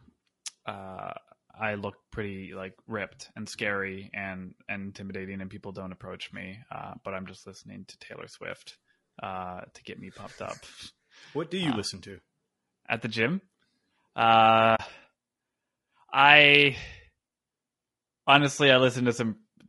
uh, I look pretty like ripped and scary and, and intimidating, and people don't approach me. Uh, but I'm just listening to Taylor Swift uh, to get me pumped up. What do you uh, listen to? at the gym. Uh, I honestly I listen to some